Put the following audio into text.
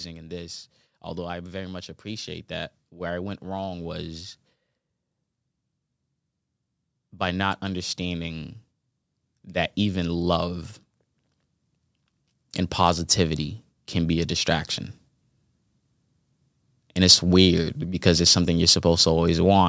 And this, although I very much appreciate that, where I went wrong was by not understanding that even love and positivity can be a distraction. And it's weird because it's something you're supposed to always want,